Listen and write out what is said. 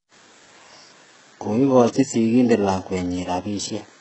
Koigochi sigindet lakwennyi rapisyek.